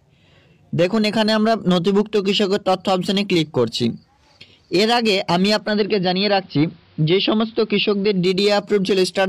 দেখুন এখানে আমরা নথিভুক্ত কৃষকের তথ্য অপশানে ক্লিক করছি এর আগে আমি আপনাদেরকে জানিয়ে রাখছি যে সমস্ত কৃষকদের ডিডি অ্যাপ্রুভ ছিল